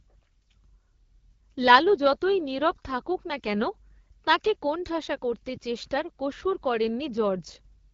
লালু যতই নীরব থাকুন না কেন, তাঁকে কোণঠাসা করতে চেষ্টার কসুর করেননি জর্জ